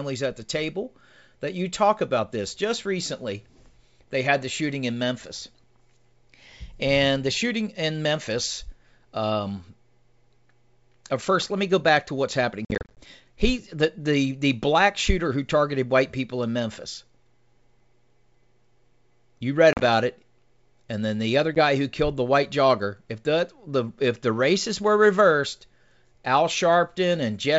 at the table that you talk about this. Just recently, they had the shooting in Memphis. And the shooting in Memphis, um, uh, first, let me go back to what's happening here. He the the the black shooter who targeted white people in Memphis. You read about it. And then the other guy who killed the white jogger, if the, the if the races were reversed, Al Sharpton and Jesse